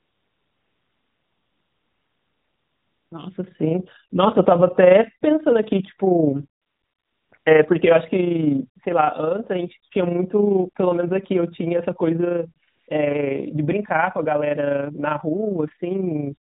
Nossa, sim. Nossa, eu tava até pensando aqui, tipo, É, porque eu acho que, sei lá, antes a gente tinha muito, pelo menos aqui, eu tinha essa coisa é, de brincar com a galera na rua, assim,